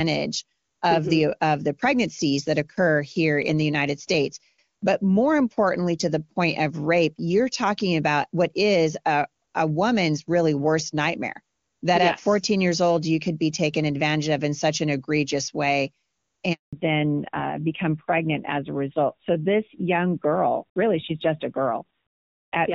of mm-hmm. the of the pregnancies that occur here in the United States. But more importantly, to the point of rape, you're talking about what is a, a woman's really worst nightmare. That yes. at 14 years old, you could be taken advantage of in such an egregious way and then uh, become pregnant as a result. So, this young girl, really, she's just a girl, at